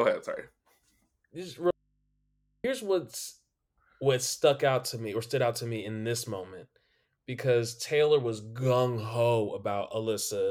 ahead. Sorry. Just real Here's what's what stuck out to me or stood out to me in this moment because Taylor was gung ho about Alyssa